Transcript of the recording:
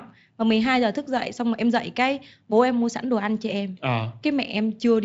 mà 12 giờ thức dậy xong mà em dậy cái bố em mua sẵn đồ ăn cho em à. cái mẹ em chưa đi